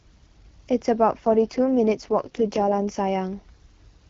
it's about forty two minutes' walk to Jalan Sayang